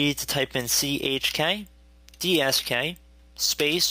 to type in CHK, DSK, space,